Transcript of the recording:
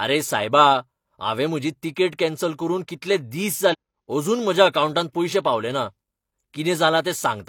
आरे सायबा, हांवें म्हजी तिकेट कॅन्सल करून कितले दीस जाले, अजून म्हज्या अकावंटांत पयशे पावले ना. कितें जालां तें सांगता